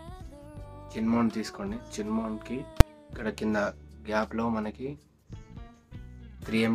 చిన్మౌంట్ తీసుకోండి చిన్మౌంట్కి ఇక్కడ కింద గ్యాప్లో మనకి త్రీ ఎం